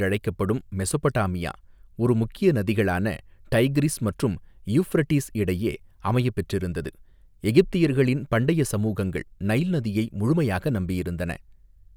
என்றழைக்கப்படும், மெஸொப்படாமியா, ஒரு முக்கிய நதிகளான, டைக்ரிஸ் மற்றும் இயுஃப்ரட்டீஸ் இடையே, அமையப் பெற்றிருந்தது எகிப்தியர்களின் பண்டைய சமூகங்கள், நைல் நதியை, முழுமையாக நம்பியிருந்தன.